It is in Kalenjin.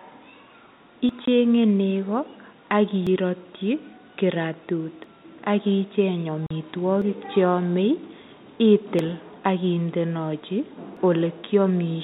Ichige nego ak iratyi kiratut ak icheng amitwogik che amei ak indenachi olekiamisie